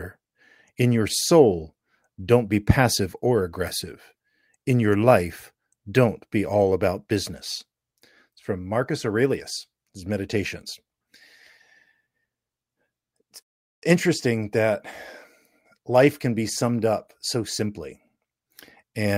In your soul, don't be passive or aggressive. In your life, don't be all about business. It's from Marcus Aurelius, his Meditations. It's interesting that life can be summed up so simply. And